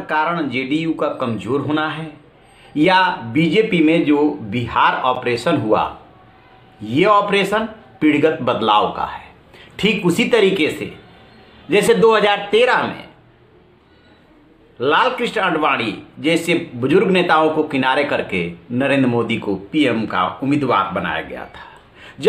कारण जेडीयू का कमज़ोर होना है या बीजेपी में जो बिहार ऑपरेशन हुआ ये ऑपरेशन पीढ़गत बदलाव का है ठीक उसी तरीके से जैसे 2013 में लाल कृष्ण आडवाणी जैसे बुजुर्ग नेताओं को किनारे करके नरेंद्र मोदी को पीएम का उम्मीदवार बनाया गया था